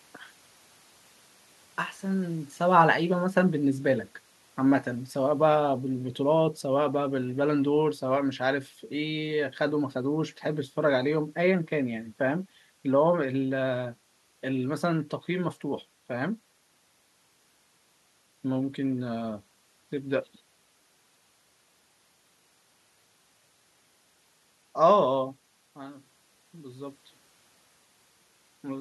احسن سبع لعيبه مثلا بالنسبه لك عامه سواء بقى بالبطولات سواء بقى بالبالون دور سواء مش عارف ايه خدوا ما خدوش بتحب تتفرج عليهم ايا كان يعني فاهم اللي هو ال- ال- مثلا التقييم مفتوح فاهم ممكن آه، تبدا اه اه آه، بالظبط